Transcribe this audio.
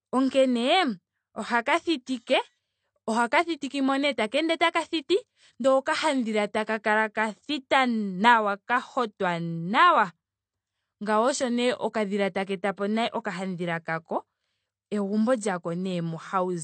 onkene ohaka thitike. ohaka thitikemo nee taka ende taka thiti. ndee okahadhila taka kala ka thita nawa. ka hotwa nawa. ngawo osho nee okadhika taka etapo nee okahadhila kako. egumbo lyako nee mo hawu